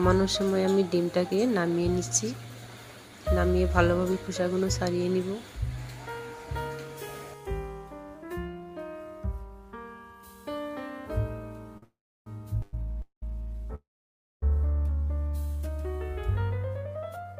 নামানোর সময় আমি ডিমটাকে নামিয়ে নিচ্ছি নামিয়ে ভালোভাবে খোসাগুলো সারিয়ে নিব